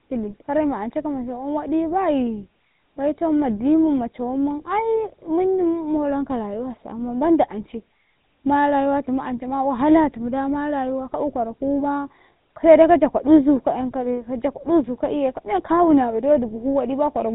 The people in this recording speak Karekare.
kile kare ma ance ka ma cawan wadibai bai cawan ma dimun ma cawan ai munyi mu moranka rayuwasu ai amman ka an cabai kuma rayuwatumu ance ma wahalatum dama rayuwa ka eu kwara kuma sede ka ja kwaɗi zukauɗan kare ka jakwadu zuka ka men ka wunabai dowodi buhu waɗima ba kwaraku